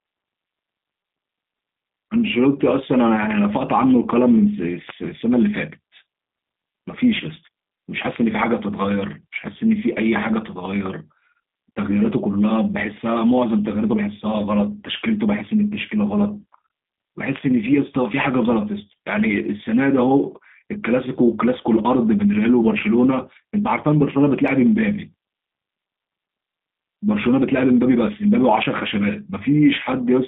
أنشيلوتي أصلا أنا يعني رفعت عنه القلم من س- الس- السنة اللي فاتت مفيش يا اسطى مش حاسس ان في حاجه بتتغير مش حاسس ان في اي حاجه بتتغير تغييراته كلها بحسها معظم تغييراته بحسها غلط تشكيلته بحس ان التشكيله غلط بحس ان في يا اسطى في حاجه غلط يا اسطى يعني السنه ده اهو الكلاسيكو والكلاسيكو الارض بين ريال وبرشلونه انت عارفان برشلونه بتلعب امبابي برشلونه بتلعب امبابي بس امبابي و10 خشبات مفيش حد يا